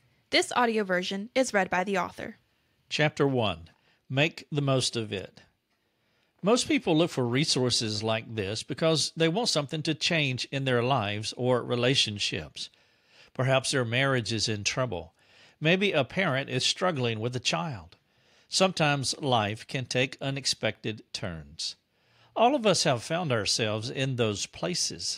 This audio version is read by the author. Chapter 1 Make the Most of It. Most people look for resources like this because they want something to change in their lives or relationships. Perhaps their marriage is in trouble. Maybe a parent is struggling with a child. Sometimes life can take unexpected turns. All of us have found ourselves in those places.